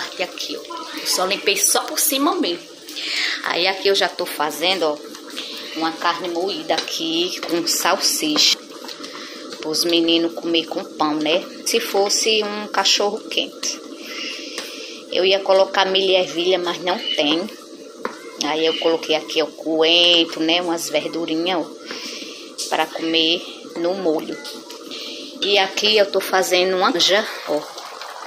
partes aqui, ó. Eu só limpei só por cima mesmo. Aí aqui eu já tô fazendo, ó, uma carne moída aqui com salsicha. os meninos comer com pão, né? se fosse um cachorro quente. Eu ia colocar milho e ervilha, mas não tem. Aí eu coloquei aqui, ó, coentro, né? Umas verdurinhas, ó. Pra comer no molho. E aqui eu tô fazendo uma canja, ó.